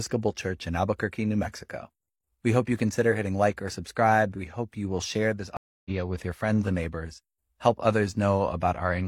Episcopal Church in Albuquerque, New Mexico. We hope you consider hitting like or subscribe. We hope you will share this audio with your friends and neighbors. Help others know about our